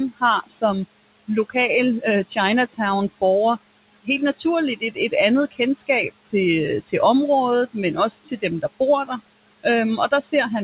har som lokal øh, Chinatown-borger helt naturligt et, et andet kendskab til, til området, men også til dem, der bor der. Øhm, og der ser han sig